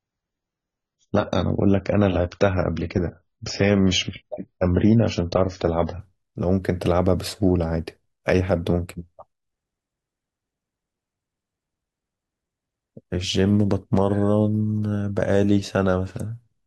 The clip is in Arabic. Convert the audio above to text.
لا انا بقول لك انا لعبتها قبل كده بس هي مش محتاجة تمرين عشان تعرف تلعبها لو ممكن تلعبها بسهولة عادي اي حد ممكن في الجيم بتمرن بقالي سنة مثلا